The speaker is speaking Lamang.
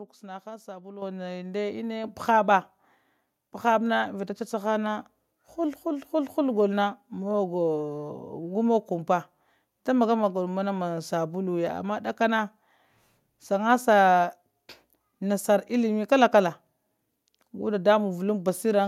warki sanahang sabuluwo nda ina ya phahapha, phahapha na vita chaca hamg na huth huth huth gulna mogowo ƙumpha vita manna mannalo sabuluya ama ɗaƙkana shangasa nassara illimi ƙala ƙala gu daɗanmɓan vullanta'a basiraha